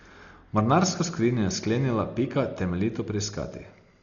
Mornarsko skrinjo je sklenila Pika temeljito preiskati.